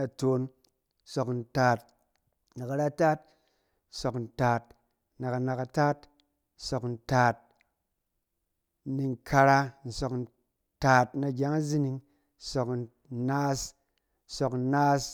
toon, nsɔk ntaat na karataat, nsɔk ntaat na kanakataat, nsɔk ntaat ni nkara, nsɔk ntaat na gyeng azining, nsɔk nnaas, nsɔk nnaas